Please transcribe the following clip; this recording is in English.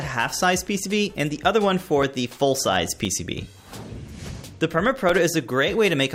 half-size PCB and the other one for the full-size PCB. The Perma Proto is a great way to make a